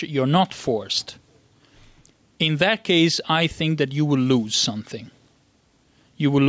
you're not forced. In that case, I think that you will lose something. You will